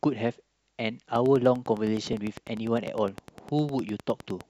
could have an hour long conversation with anyone at all who would you talk to